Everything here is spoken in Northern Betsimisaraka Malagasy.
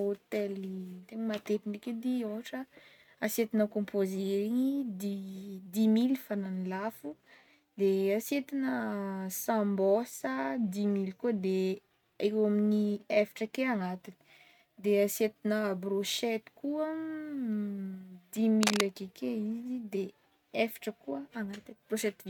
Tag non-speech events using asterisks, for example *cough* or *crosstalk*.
hôtely tegna matetiky ndraiky edy, ôhatra asietin'na composé regny, dix- dix mily faran'ny lafo, asietina sambosa dix mily koa de eoeo amin'ny efatra ake agnatiny, de asietina bochety koa *hesitation* dix mily akeke izy de efatra koa agnatiny, brochety